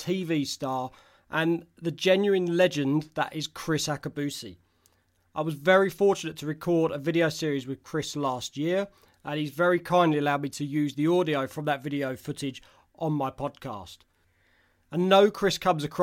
TV star, and the genuine legend that is Kriss Akabusi. I was very fortunate to record a video series with Kriss last year, and he's very kindly allowed me to use the audio from that video footage on my podcast. And no, Kriss comes across